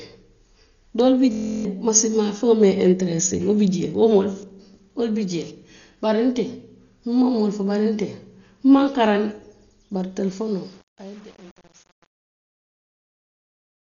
doolu be masinmaa feŋo maŋ i enteresee, wolu be jee le. Bari nte nmaŋ moolu fo, bari nte n maŋ karaŋ, bari telefonoo a ye n enteresee le baake, nbe ñiŋ miŋ faŋo la n